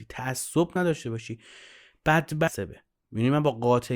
تعصب نداشته باشی بدبختترین متعصبه میبینی من با قاطعیت